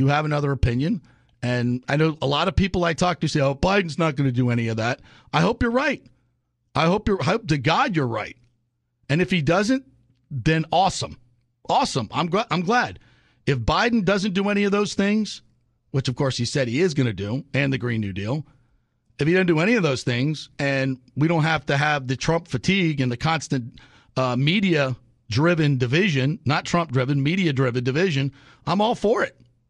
have another opinion. And I know a lot of people I talk to say, "Oh, Biden's not going to do any of that." I hope you're right. I hope you're I hope to God you're right. And if he doesn't, then awesome, awesome. I'm glad. I'm glad. If Biden doesn't do any of those things, which of course he said he is going to do, and the Green New Deal, if he doesn't do any of those things, and we don't have to have the Trump fatigue and the constant uh, media driven division, not Trump driven, media driven division, I'm all for it.